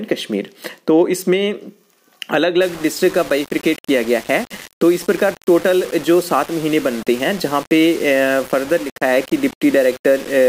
कश्मीर तो इसमें अलग अलग डिस्ट्रिक्ट का बाइफ्रिकेट किया गया है तो इस प्रकार टोटल जो सात महीने बनते हैं जहाँ पे फर्दर लिखा है कि डिप्टी डायरेक्टर